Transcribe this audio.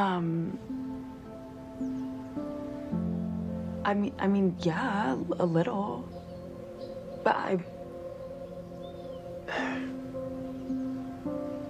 Um. I mean, I mean, yeah, a little. But I.